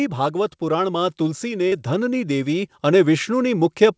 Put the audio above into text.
ભાગવત પુરાણમાં તુલસીને ધનની દેવી અને વિષ્ણુની મુખ્ય પત્ની